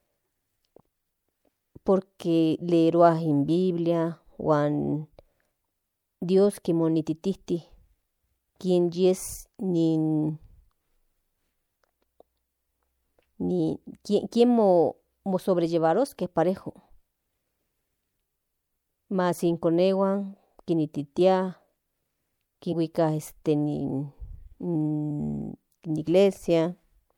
kuali ka kien vivirua.